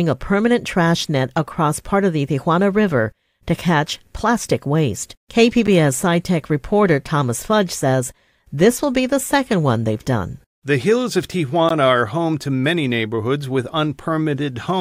a permanent trash net across part of the Tijuana River to catch plastic waste. KPBS SciTech reporter Thomas Fudge says this will be the second one they've done. The hills of Tijuana are home to many neighborhoods with unpermitted